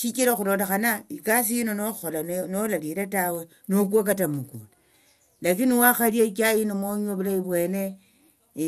shichira okhulondokhana ekasi hino nokhola nokhalire tawe nokwa kata mukunda lakini niwakhalia echai yino monywe ovulayi vwene